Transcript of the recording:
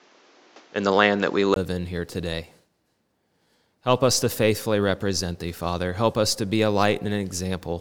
in the land that we live in here today. Help us to faithfully represent thee, Father. Help us to be a light and an example.